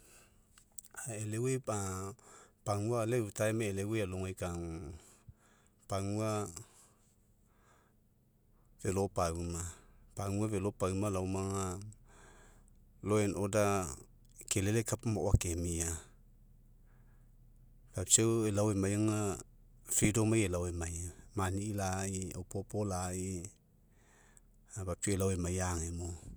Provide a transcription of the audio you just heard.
E'eleuai pagua leu time e'eleuai alogai kagu pagua felopauma. Pagua felopauma laoma aga, law and order kelele kapa maoai akemia. Papiau elao emai aga freedom ai elao emai, mani lai opopo lai papiau elao emai agemo.